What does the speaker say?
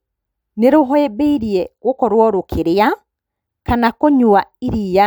nĩ rũhĩmbĩirie gũkorwo rũkĩrĩa kana kũnyua iriia